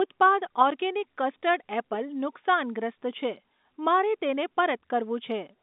ઉત્પાદઓર્ગેનિક custard apple નુકસાનગ્રસ્ત છે, મારે તેને પરત કરવું છે.